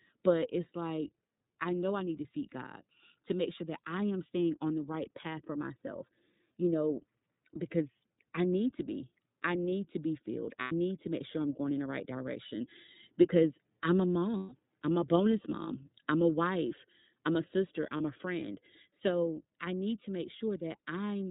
But it's like, I know I need to seek God to make sure that I am staying on the right path for myself, you know, because I need to be. I need to be filled. I need to make sure I'm going in the right direction because I'm a mom. I'm a bonus mom. I'm a wife. I'm a sister, I'm a friend. So I need to make sure that I'm